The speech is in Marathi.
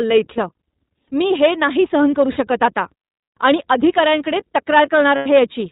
चाललंय इथलं. मी हे नाही सहन करू शकत आता आणि अधिकाऱ्यांकडे तक्रार करणार आहे याची.